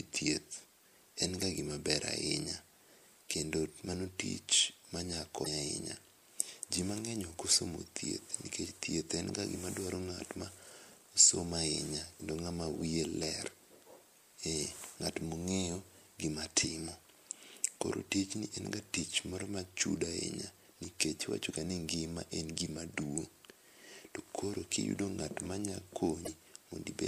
thieth en ga gi maber ahinya kendo mano tich ma nya konyo ahinya. Ji mang'eny ok osomo thieth nikech thieth en ga ji ma dwaro jo ma osomo ahinya kendo ng'a ma wiye ler. Ee, ng'at ma ong'eyo gi ma timo koro tijni en ga tich ma chudo ahinya nikechn iwach ga ngima en gi ma duong koro ki iyudo ngat ma nya konyi mondo ibed